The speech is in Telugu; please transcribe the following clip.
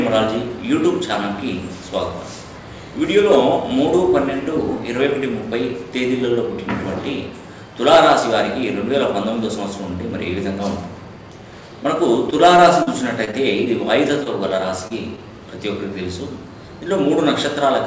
న్యూమరాలజీ యూట్యూబ్ ఛానల్కి స్వాగతం వీడియోలో మూడు పన్నెండు ఇరవై ఒకటి ముప్పై తేదీలలో పుట్టినటువంటి తులారాశి వారికి రెండు వేల పంతొమ్మిదో సంవత్సరం నుండి మరి ఏ విధంగా ఉంటుంది మనకు తులారాశి చూసినట్టయితే ఇది వాయుధత్వ గల రాశికి ప్రతి ఒక్కరికి తెలుసు ఇందులో మూడు నక్షత్రాల